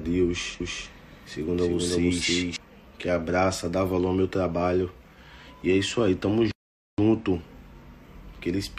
Deus, segundo a vocês, que abraça, dá valor ao meu trabalho. E é isso aí, tamo junto. Aqueles